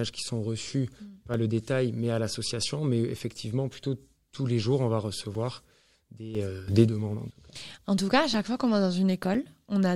qui sont reçus, mm. pas le détail, mais à l'association. Mais effectivement, plutôt tous les jours, on va recevoir des, euh, des demandes. En tout, cas. en tout cas, à chaque fois qu'on va dans une école, on a